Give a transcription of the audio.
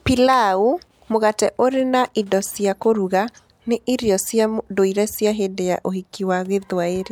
Pilau, mũgate ũrĩ na indo cia kũruga, nĩ irio cia ndũire cia hĩndĩ ya ũhiki wa Gĩthwaĩri.